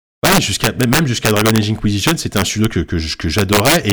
Ouais, jusqu'à même jusqu'à Dragon Age Inquisition, c'était un studio que, que, que j'adorais et,